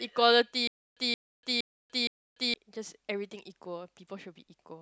equality just everything equal people should be equal